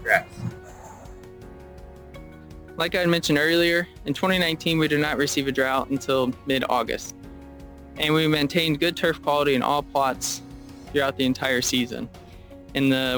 grass. Like I mentioned earlier, in 2019 we did not receive a drought until mid-August, and we maintained good turf quality in all plots throughout the entire season. In the